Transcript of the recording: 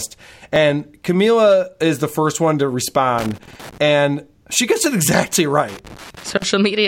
And Camila is the first one to respond and she gets it exactly right. Social media